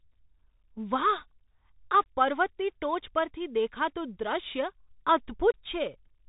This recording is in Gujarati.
વાહ! આ પર્વતની ટોચ પરથી દેખાતું દૃશ્ય અદ્ભુત છે!